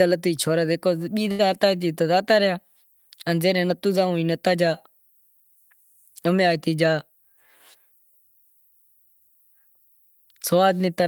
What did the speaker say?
نتھی جیکا نتھی لیوی اینا ناں لیوی پسے امیں گھرے آیا کوئی سیزن نتھی اماں کن گھرے واندا ہتا پسے ہتھوڑاں رو کام ہتو